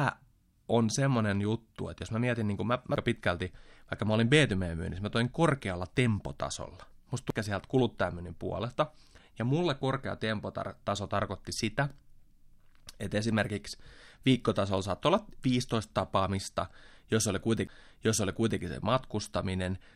on semmoinen juttu, että jos mä mietin, niin kuin mä, mä pitkälti, vaikka mä olin b myynnissä, mä toin korkealla tempotasolla musta ehkä sieltä kuluttajamyynnin puolelta. Ja mulle korkea tempotaso tarkoitti sitä, että esimerkiksi viikkotasolla saattoi olla 15 tapaamista, jos oli kuitenkin se matkustaminen,